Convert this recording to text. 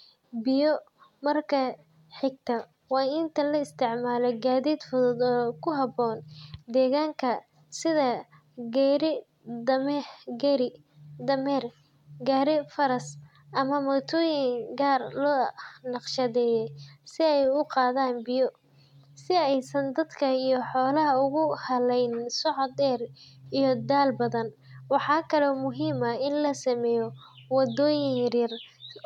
biyo. Marka xigta, waa in la isticmaalaa gaadiid fudud oo ku habboon deegaanka sida gaari-dameer, gaari-faras ama mootooyin gaar loo naqshadeeyey si ay u qaadaan biyo, si aysan dadka iyo xoolaha ugu halayn socod dheer iyo daal badan. Waxaa kale oo muhiim ah in la sameeyo wadooyin yar yar